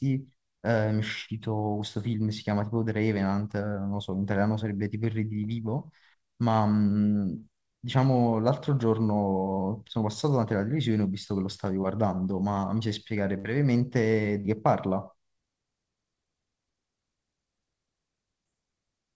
eh, mi è uscito questo film, si chiama tipo The Revenant, eh, non lo so, in italiano sarebbe tipo Il Redivivo, ma mh, diciamo l'altro giorno sono passato davanti alla televisione e ho visto che lo stavi guardando, ma mi sai spiegare brevemente di che parla?